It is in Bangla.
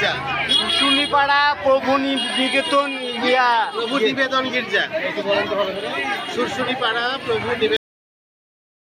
শুনিপাড়া প্রভু নিকেতন ইয়া প্রভু নিবেদন গির্জা সুরসুনিপাড়া প্রভু নিবেদন